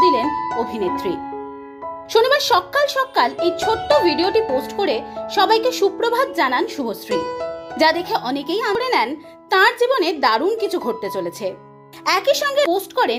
দিলেন অভিনেত্রী শনিবার সকাল সকাল এই ছোট্ট ভিডিওটি পোস্ট করে সবাইকে সুপ্রভাত জানান শুভশ্রী যা দেখে অনেকেই করে নেন তার জীবনে দারুণ কিছু ঘটতে চলেছে একই সঙ্গে পোস্ট করেন